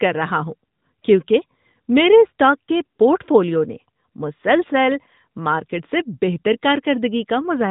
کر رہا ہوں کیونکہ میرے اسٹاک کے پورٹ فولیو نے مسلسل مارکیٹ سے بہتر کارکردگی کا مظاہرہ